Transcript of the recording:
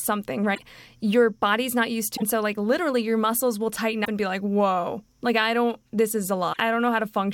something right your body's not used to and so like literally your muscles will tighten and be like whoa like i don't this is a lot i don't know how to function